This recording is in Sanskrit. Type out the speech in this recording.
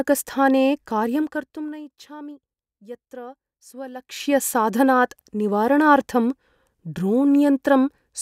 भयानकस्थाने कार्यं कर्तुं न इच्छामि, यत्र स्वलक्ष्यसाधनात् निवारणार्थं ड्रोण्यन्त्रं